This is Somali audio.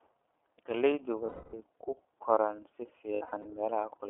Galleydu ku koraan si fiican meelaha kulul.